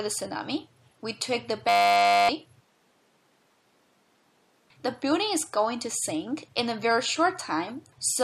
the tsunami. We tweak the bounds slightly. The building is going to sink in a very short time, so